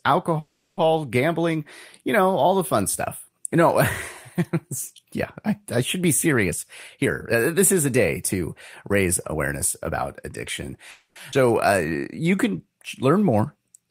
alcohol, gambling, you know, all the fun stuff. You know, yeah, I, I, should be serious here. Uh, this is a day to raise awareness about addiction. So uh, you can learn more.